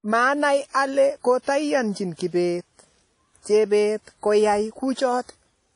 Manai ale kotayanjin Kibet ,jebet koyai kuchot